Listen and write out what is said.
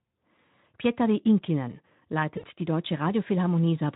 Pietari Inkinen leitet die Deutsche Radiophilharmonie Saarbrücken